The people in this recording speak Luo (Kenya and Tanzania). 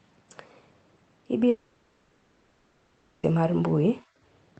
Ibiro mar mbui?